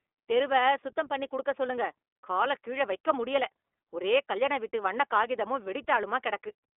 தெருவ சுத்தம் பண்ணி குடுக்க சொல்லுங்க, கால கீழ வைக்க முடியல, ஒரே கல்யாண வீட்டுக் வண்ணக் காகிதமும், வெடித் தாளுமா கிடக்கு.